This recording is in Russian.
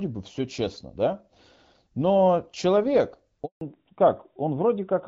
бы все честно, да? Но человек, он как? Он вроде как